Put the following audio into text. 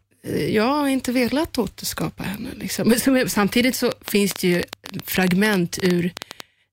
eh, jag har inte velat återskapa henne. Liksom. Men samtidigt så finns det ju fragment ur,